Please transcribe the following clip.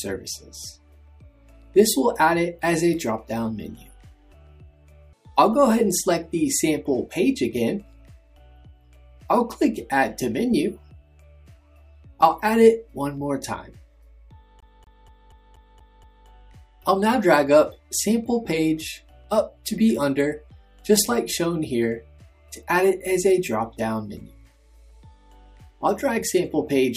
services. This will add it as a drop down menu. I'll go ahead and select the sample page again. I'll click add to menu. I'll add it one more time. I'll now drag up sample page up to be under, just like shown here, to add it as a drop down menu. I'll drag sample page